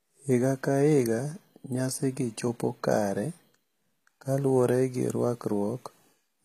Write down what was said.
Higa ka higa nyasigi chopo kare kaluwore gi rwakruok